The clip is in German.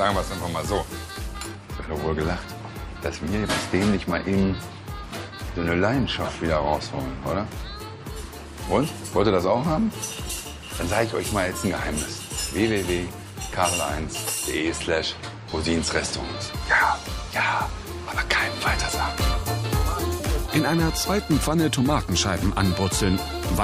Sagen wir es einfach mal so. Ich wird wohl gelacht, dass wir jetzt dem nicht mal eben so eine Leidenschaft wieder rausholen, oder? Und? Wollt ihr das auch haben? Dann sage ich euch mal jetzt ein Geheimnis. www.karl1.de slash Rosins Restaurants. Ja, ja, aber keinem weiter sagen. In einer zweiten Pfanne Tomatenscheiben anbrutzeln